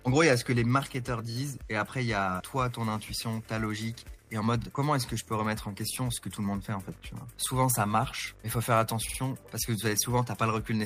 En gros, il y a ce que les marketeurs disent et après, il y a toi, ton intuition, ta logique et en mode comment est-ce que je peux remettre en question ce que tout le monde fait en fait. Tu vois. Souvent ça marche, mais il faut faire attention parce que souvent t'as pas le recul